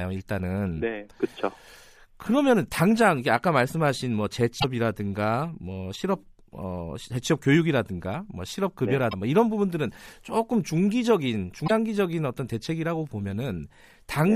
일단은. 네, 그렇죠. 그러면은 당장 이게 아까 말씀하신 뭐 재취업이라든가 뭐 실업 어, 대취업 교육이라든가, 뭐 실업 급여라든가, 네. 뭐 이런 부분들은 조금 중기적인, 중장기적인 어떤 대책이라고 보면은 당장